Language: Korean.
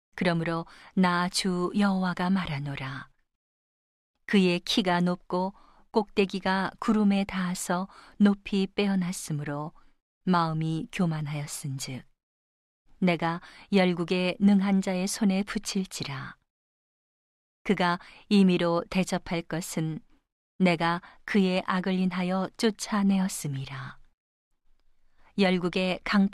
그러므로 나 주 여호와가 말하노라. 그의 키가 높고 꼭대기가 구름에 닿아서 높이 빼어났으므로 마음이 교만하였은즉 내가 열국의 능한 자의 손에 붙일지라 그가 임의로 대접할 것은 내가 그의 악을 인하여 쫓아내었음이라 열국의